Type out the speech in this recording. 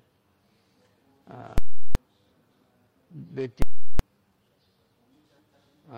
"ha, betieng